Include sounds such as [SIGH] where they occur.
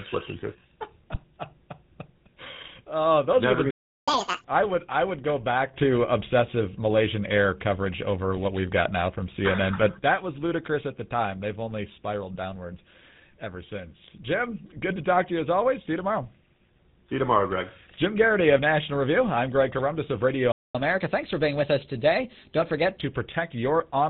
slipped into. [LAUGHS] Oh, those Never were the days. I would I would go back to obsessive Malaysian air coverage over what we've got now from CNN, but [LAUGHS] that was ludicrous at the time. They've only spiraled downwards ever since. Jim, good to talk to you as always. See you tomorrow. See you tomorrow, Greg. Jim Geraghty of National Review. I'm Greg Corombos of Radio America. Thanks for being with us today. Don't forget to protect your